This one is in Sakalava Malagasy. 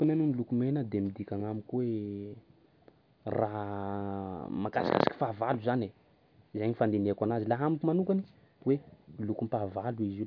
aloha ny loko mena de midika agnamiko hoe raha mahakasikasiky fahavalo zany e, zay ny fandinihako anazy. Laha amiko manokany hoe lokom-pahavalo izy io